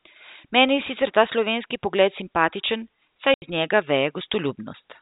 Meni je sicer ta slovenski pogled simpatičen, saj iz njega veje gostoljubnost.